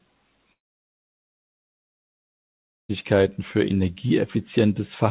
Möglichkeiten für energieeffizientes